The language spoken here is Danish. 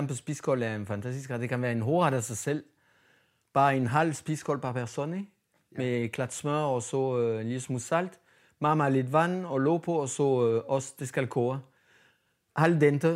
Dampe spiskål er en fantastisk ret. Det kan være en hårret af sig selv. Bare en halv spiskål per person, ja. med klat smør og så øh, en lille smule salt. Mama meget lidt vand og låg på, og så øh, også det skal koge. Halv dente